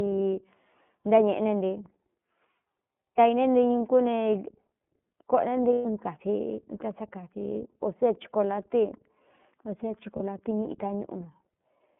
ntáñēꞌe né ntɨ ta īne nte ñu kú ne koꞌō ne nté un kāfe a sá kāfe sé é chukola tɨ o sé a chikolatɨ ña ita ñuꞌu